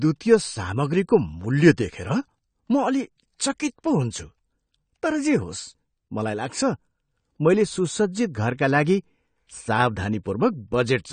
विद्युतीय सामग्रीको मूल्य देखेर म अलि चकित पो हुन्छु, तर जे होस् मलाई लाग्छ मैले सुसज्जित घरका लागि सावधानीपूर्वक बजेटचाहिँ